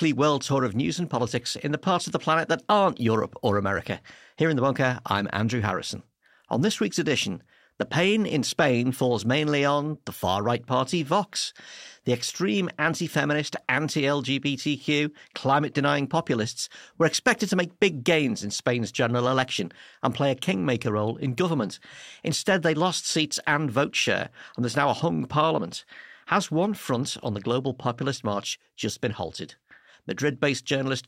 world tour of news and politics in the parts of the planet that aren't Europe or America. Here in the bunker, I'm Andrew Harrison. On this week's edition, the pain in Spain falls mainly on the far right party Vox. The extreme anti feminist, anti LGBTQ, climate denying populists were expected to make big gains in Spain's general election and play a kingmaker role in government. Instead, they lost seats and vote share, and there's now a hung parliament has one front on the global populist march just been halted? Madrid based journalist